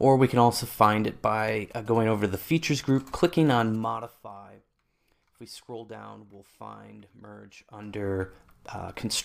or we can also find it by uh, going over to the features group, clicking on modify. If we scroll down, we'll find merge under uh, construct